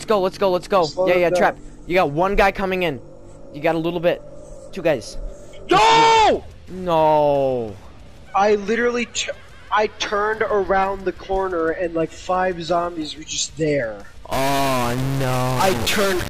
go, let's go, let's go. Slow yeah, yeah, down. trap. You got one guy coming in. You got a little bit. Two guys. No! No. I literally I turned around the corner and like five zombies were just there. Oh no. I turn